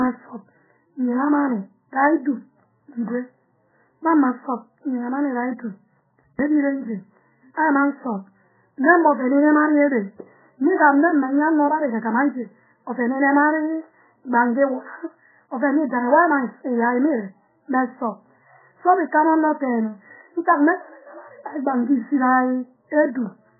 ma nsup nyigah manni gai edu ngwe mmang sup nyiga mani dia edu, ke wireng nje ari mang nsup nsue neh mey ouen inaneh ari ebeh, nmigam meh ayanor ari gagama nje ouen ineme ari gbang gee iwuna, ouen widagi wor ari mang nsup iyai meh ire meh nsup, sup kana onor deney, ntack meh gama-gamah ari gbange ishighai edu